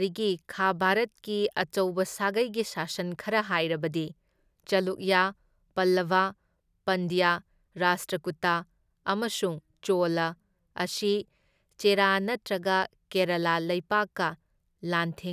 ꯈꯥ ꯚꯥꯔꯠꯀꯤ ꯑꯆꯧꯕ ꯁꯥꯒꯩꯒꯤ ꯁꯥꯁꯟ ꯈꯔ ꯍꯥꯏꯔꯕꯗꯤ ꯆꯥꯂꯨꯛꯌ, ꯄꯜꯂꯚ, ꯄꯥꯟꯗ꯭ꯌ, ꯔꯥꯁꯇ꯭ꯔꯀꯨꯇ ꯑꯃꯁꯨꯡ ꯆꯣꯂ ꯑꯁꯤ ꯆꯦꯔꯥ ꯅꯠꯇ꯭ꯔꯒ ꯀꯦꯔꯂꯥ ꯂꯩꯕꯥꯛꯀ